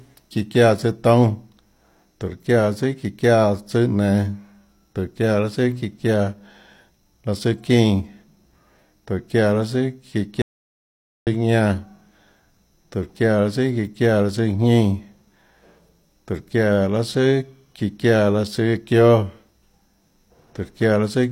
çiã çiáã tsùâtoúnâ, tóhå çiáã raâ tsùà çiã çiáã tsùâ nenå, tóhå çiáã raâ tsùà çiã çiáã raâ tsùâ çínã, tóhå çiáã raâ tsùà çiã çiáã ñánã, tóhå çiáã raâ tsùà çiã çiáã raâ tsùâjñínã, tóhå çiáã raâ tsùà çiã çiáã raâ tsùâ çióâ, tóhå çiáã raâ tsùà